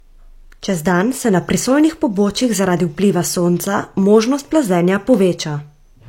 Čez dan se na prisojnih pobočjih zaradi vpliva sonca možnost plazenja poveča.